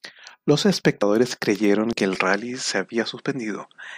Los espectadores creyeron que el rally se había suspendido,